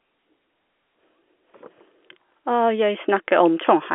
Jeg snakke om Trondheim.